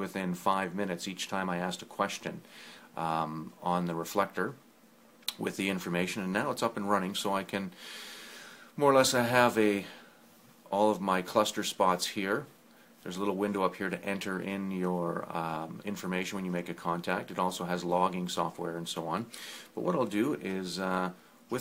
within five minutes each time I asked a question um, on the reflector with the information. And now it's up and running, so I can more or less I have a all of my cluster spots here. There's a little window up here to enter in your um, information when you make a contact. It also has logging software and so on. But what I'll do is uh,